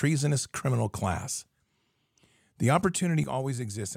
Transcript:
treasonous criminal class. The opportunity always exists, and